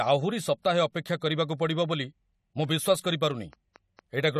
ଆହୁରି ସପ୍ତାହେ ଅପେକ୍ଷା କରିବାକୁ ପଡ଼ିବ ବୋଲି ମୁଁ ବିଶ୍ୱାସ କରିପାରୁନି । ଏଇଟା